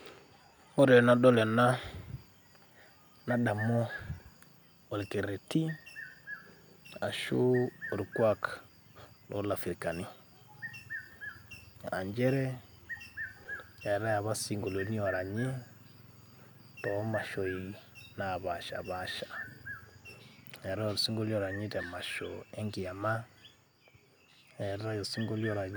ore tenadol ena nadamu orkerreti ashu orkuak lolafrikani anchere eetae apa sinkolioni oranyi tomashoi naapashapasha eetae osinkolio oranyi te masho enkiama, eetae osinkolio oranyi